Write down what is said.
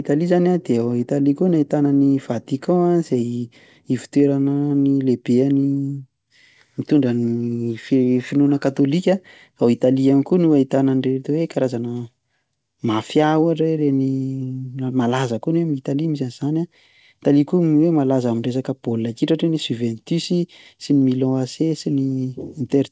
Italia izany an dia ao italy koa no ahitana ny vatican izay ivoteorana lehiben'ny mitondra ny finoana katolika. Ao Italia ihany koa no ahitana an'ireto hoe karazana mafia ohatra hoe reny malaza koa hoe Italia no ahitana an'izany an, Italia koa malaza koa amin'ny resaka baolina kitra satria ny juventus, sy ny Milan Ac sy ny inter